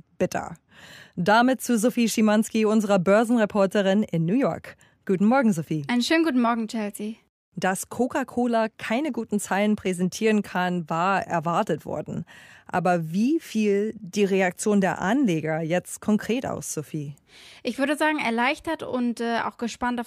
bitter. Damit zu Sophie Schimanski, unserer Börsenreporterin in New York. Guten Morgen, Sophie. Einen schönen guten Morgen, Chelsea. Dass Coca-Cola keine guten Zeilen präsentieren kann, war erwartet worden. Aber wie viel die Reaktion der Anleger jetzt konkret aus, Sophie? Ich würde sagen, erleichtert und äh, auch gespannt auf